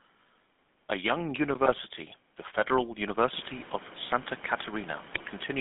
A young university, the Federal University of Santa Catarina continues